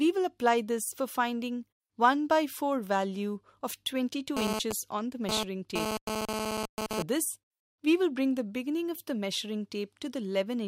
We will apply this for finding 1 by 4 value of 22 inches on the measuring tape. For this, we will bring the beginning of the measuring tape to the 11